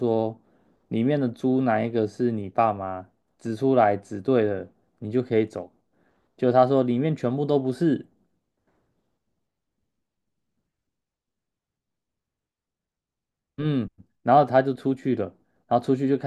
说里面的猪哪一个是你爸妈，指出来指对了，你就可以走。就他说里面全部都不是，嗯，然后他就出去了，然后出去就看